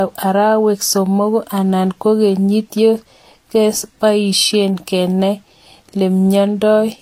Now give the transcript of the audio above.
araweek somogu anan ko kenyit segepaisyee kenai lenyonundai m